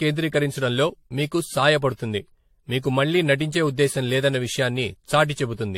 కేంద్రీకరించడంలో మీకు సాయపడుతుంది, మీకు మళ్లీ నటించే ఉద్దేశం లేదన్న విషయాన్ని చాటిచెబుతుంది.